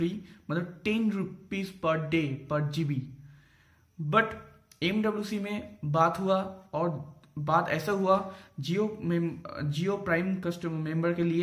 three मतलब ten rupees per day per G B but M W C में बात हुआ और बाद ऐसा हुआ Jio Jio prime customer member के लिए